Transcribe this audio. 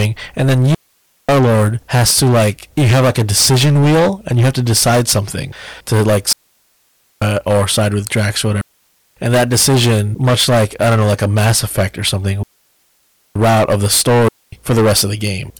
and then you Star Lord has to like you have like a decision wheel, and you have to decide something to like Gamora or side with Drax or whatever. And that decision, much like I don't know, like a Mass Effect or something, route of the story for the rest of the game.